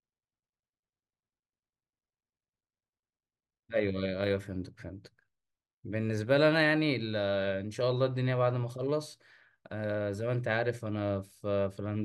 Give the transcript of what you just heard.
ايوه ايوه أيوة، فهمتك فهمتك بالنسبه لنا يعني ال... ان شاء الله الدنيا بعد ما اخلص آه، زي ما انت عارف انا في في الهندسه